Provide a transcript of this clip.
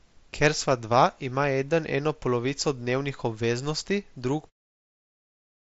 Ker sva dva, ima eden eno polovico dnevnih obveznosti, drug pa drugo.